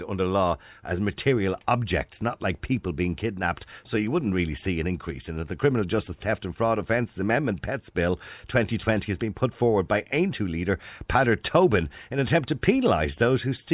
under law as material objects, not like people being kidnapped, so you wouldn't really see an increase And The Criminal Justice Theft and Fraud Offences Amendment Pets Bill 2020 has been put forward by Aontú leader Peadar Tóibín in an attempt to penalise those who steal